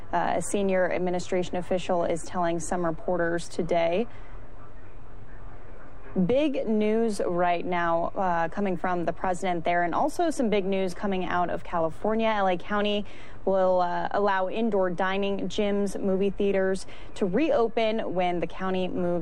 uh, a senior administration official is telling some reporters today. Big news right now uh, coming from the president there, and also some big news coming out of California. LA County will uh, allow indoor dining, gyms, movie theaters to reopen when the county moves